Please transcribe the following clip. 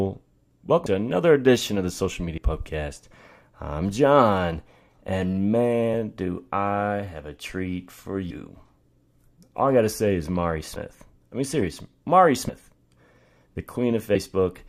Welcome to another edition of the Social Media Pubcast. I'm Jon, and man, do I have a treat for you. All I gotta say is Mari Smith. I mean, serious, Mari Smith, the queen of Facebook.